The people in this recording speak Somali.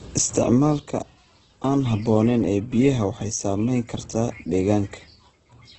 Isticmaalka aan habooneyn ee biyaha waxay saameyn kartaa deegaanka.